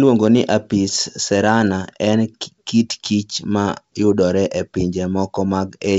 miluongo ni Apis cerana en kit kich ma yudore e pinje moko mag